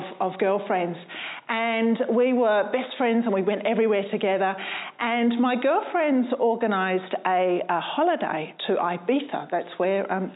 of, of girlfriends, and we were best friends and we we went everywhere together. And my girlfriends organised a, a, holiday to Ibiza. That's where um,